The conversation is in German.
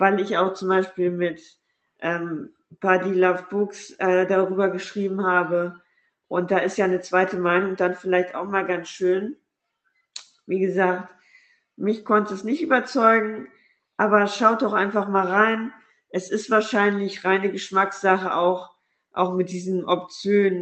weil ich auch zum Beispiel mit ähm, Buddy Love Books äh, darüber geschrieben habe. Und da ist ja eine zweite Meinung dann vielleicht auch mal ganz schön. Wie gesagt, mich konnte es nicht überzeugen, aber schaut doch einfach mal rein es ist wahrscheinlich reine Geschmackssache auch, auch mit diesem obzönen,